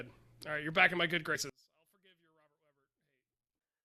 All right, you're back in my good graces. I'll forgive your Robert Webert hate.